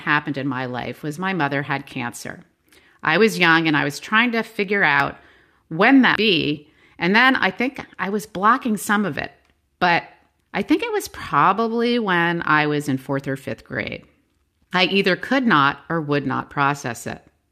happened in my life was my mother had cancer. I was young and I was trying to figure out when that be. And then I think I was blocking some of it, but I think it was probably when I was in fourth or fifth grade. I either could not or would not process it.